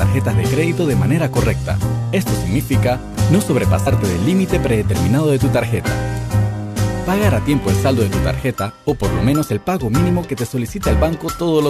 tarjetas de crédito de manera correcta. Esto significa no sobrepasarte del límite predeterminado de tu tarjeta. Pagar a tiempo el saldo de tu tarjeta o por lo menos el pago mínimo que te solicita el banco todos los